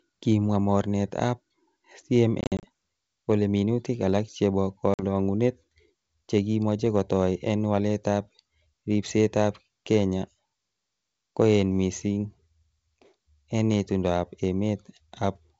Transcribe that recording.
Kimwa mornetab CMA, kole minutik alak che bo kolongunet che kimoche ketoi en waletab ribsetab kenya koen missing en itondab emet ab